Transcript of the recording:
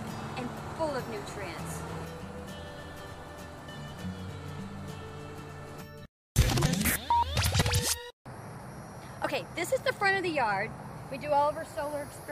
and full of nutrients. Okay, this is the front of the yard. We do all of our solar